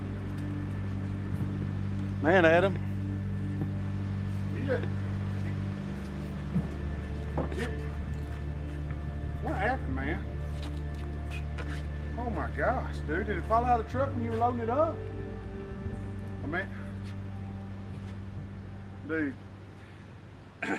Man, Adam. What happened, man? Oh my gosh, dude. Did it fall out of the truck when you were loading it up? I mean, dude.